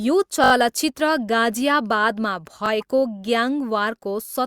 यो चलचित्र गाजियाबादमा भएको ग्याङवारको